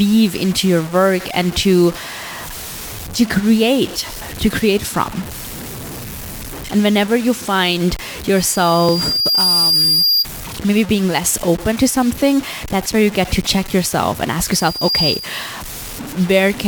weave into your work and to to create, to create from. And whenever you find yourself um, maybe being less open to something, that's where you get to check yourself and ask yourself, okay, where can